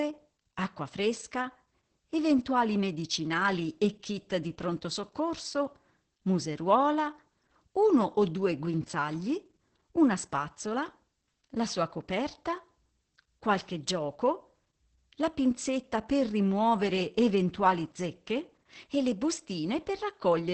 acqua fresca, eventuali medicinali e kit di pronto soccorso, museruola, uno o due guinzagli, una spazzola, la sua coperta, qualche gioco, la pinzetta per rimuovere eventuali zecche e le bustine per raccogliere